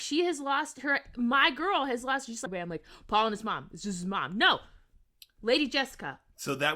she has lost her my girl has lost she's obey. I'm like Paul and his mom. this is his mom. No. Lady Jessica. So that